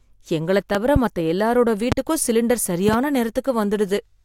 எங்களைத் தவிர மத்த எல்லாரோட வீட்டுக்கும் சிலிண்டர் சரியான நேரத்துக்கு வந்துடுது.